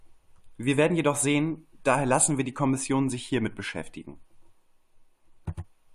Wir werden jedoch sehen, daher lassen wir die Kommission sich hiermit beschäftigen.